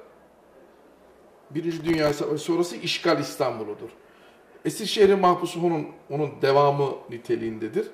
Birinci Dünya Savaşı sonrası işgal İstanbul'udur. Eskişehir'in mahpusu onun, onun devamı niteliğindedir.